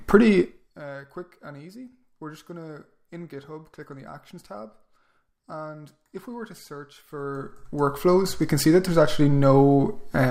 pretty uh, quick and easy. We're just going to, in GitHub, click on the Actions tab, and if we were to search for workflows, we can see that there's actually no